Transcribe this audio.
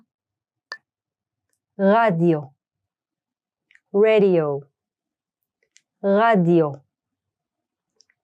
רדיו, רדיו, רדיו,